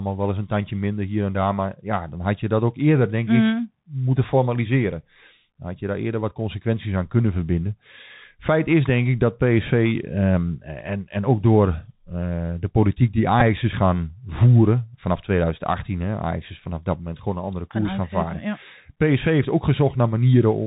allemaal wel eens een tandje minder hier en daar. Maar ja, dan had je dat ook eerder, denk ik, mhm. moeten formaliseren. Dan had je daar eerder wat consequenties aan kunnen verbinden. Feit is, denk ik, dat PSV ehm, en, en ook door eh, de politiek die Ajax is gaan voeren vanaf 2018. Hè, Ajax is vanaf dat moment gewoon een andere koers gaan, varen. Ja. PSV heeft ook gezocht naar manieren